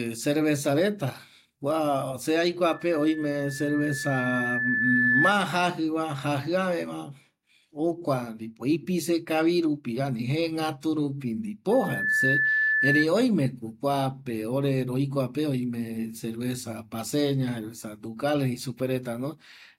cerveza reta kua se aikoape oime cerveza ma ajƚva jajƚaveva jokua ndipo ipise kavi rupira ani jegatu rupi ndipo erei oimeko kua ore roikoape kuape cerveza paceña, cerveza ducal jei supe retano